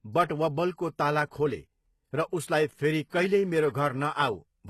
बटवब्बलको ताला खोले र उसलाई 'फेरि कहिल्यै मेरो घर नआऊ'